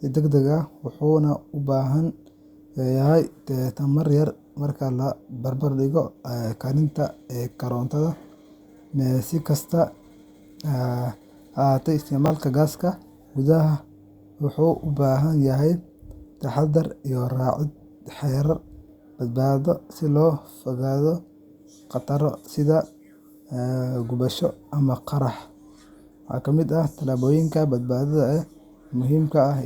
si degdeg ah, wuxuuna u baahan yahay tamar yar marka loo barbardhigo karinta korontada. Si kastaba ha ahaatee, isticmaalka gaaska gudaha wuxuu u baahan yahay taxaddar iyo raacid xeerar badbaado si looga fogaado khataro sida gubasho ama qarax. Waxaa ka mid ah tillaabooyinka badbaado ee muhiimka ah